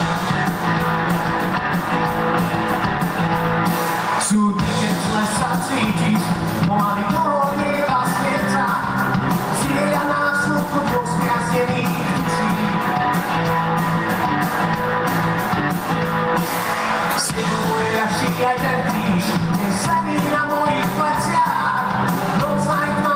Se mueve así allá en